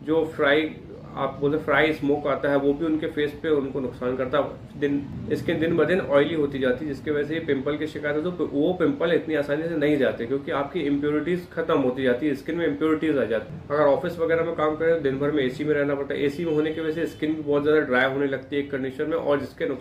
जो फ्राई आप बोलते फ्राई स्मोक आता है वो भी उनके फेस पे उनको नुकसान करता है दिन इसके दिन ब दिन ऑयली होती जाती है जिसकी वजह से ये पिंपल की शिकायत है तो वो पिंपल इतनी आसानी से नहीं जाते क्योंकि आपकी इम्प्योरिटीज खत्म होती जाती है स्किन में इम्प्योरिटीज आ जाती है अगर ऑफिस वगैरह में काम करें तो दिन भर में एसी में रहना पड़ता है एसी में होने की वजह से स्किन भी बहुत ज़्यादा ड्राई होने लगती है एक कंडीशन में और जिसके